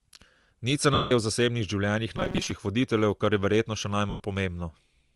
Nič se o zasebnih življenjih najvišjih voditeljev, kar je verjetno še najmanj pomembno.